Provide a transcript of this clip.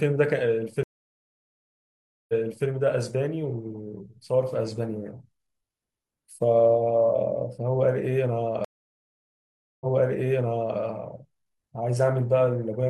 الفيلم ده كان الفيلم ده اسباني وصور في اسبانيا يعني ف... فهو قال ايه انا عايز اعمل بقى اللي ابويا